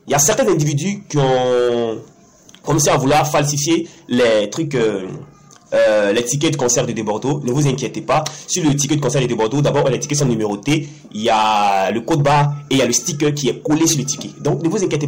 il y a certains individus qui ont commencé à vouloir falsifier les trucs. Euh, euh, les tickets de concert de, Bordeaux. Ne vous inquiétez pas. Sur le ticket de concert de, de Bordeaux, d'abord, les tickets sont numérotés. Il y a le code barre et il y a le sticker qui est collé sur le ticket. Donc, ne vous inquiétez